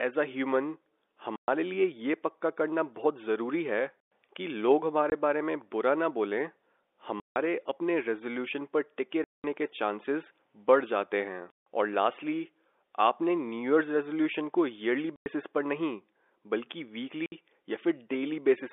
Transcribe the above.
as a human हमारे लिए ये पक्का करना बहुत ज़रूरी है कि लोग हमारे बारे में बुरा ना बोलें हमारे अपने रेजोल्यूशन पर टिके रहने के चांसेस बढ़ जाते हैं और लास्टली आपने न्यू ईयर्स रेजोल्यूशन को ईयरली बेसिस पर नहीं बल्कि वीकली या फिर डेली बेसिस